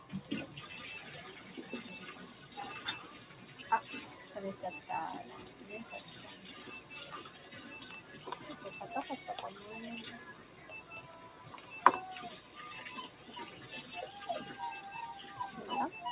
あ食べちゃった硬かったか